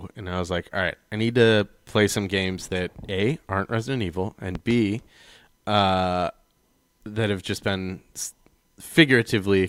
and i was like all right i need to play some games that a aren't resident evil and b uh that have just been figuratively